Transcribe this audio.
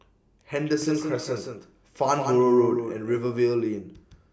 Henderson Crescent Farnborough Road and Rivervale Lane